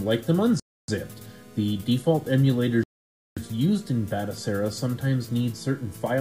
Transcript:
like them unzipped. The default emulators used in Batocera sometimes need certain file